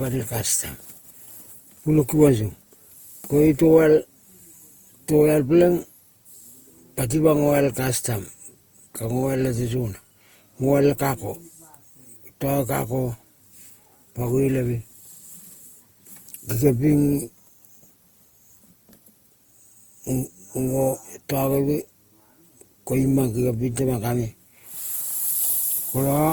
ipane ele kastam bulokumang song koio toal, toial peleng pati mang mgoal kastam. Ka ngoal late sona. Ngoal la kako tange kako pangoi leme kiang ping ngo, ngo tange me. Koiung mang kengiong pi temang kame, kola